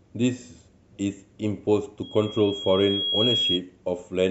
this is imposed to control foreign ownership of land